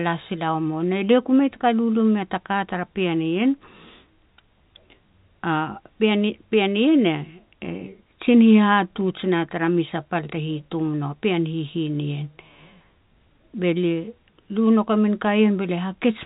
hala sila ua mou, ne lia ku mei taka lulu mea taka tara pean ien. A pean-pean nien e-e jin hihatuj na tara mes a pal te hitom nau, pean hihin nien. Be lia lu nouk a min ka ien be lia hakej